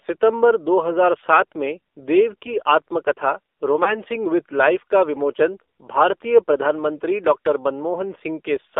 सितंबर दो हजार सात में, देव की आत्मकथा 'रोमांसिंग विद लाइफ़' का विमोचन भारतीय प्रधान मंत्री डॉक्टर मनमोहन सिंह के